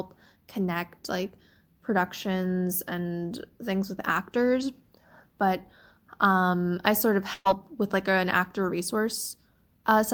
connect like productions and things with actors but um, i sort of help with like an actor resource uh,